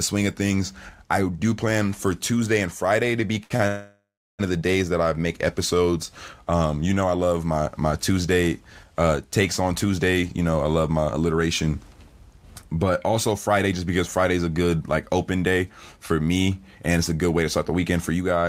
swing of things. I do plan for Tuesday and Friday to be kind of the days that I make episodes. Um, you know, I love my my Tuesday uh, takes on Tuesday. You know, I love my alliteration, but also Friday just because Friday is a good like open day for me and it's a good way to start the weekend for you guys.